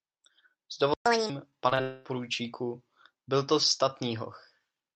S dovolením, pane nadporučíku, byl to statný hoch.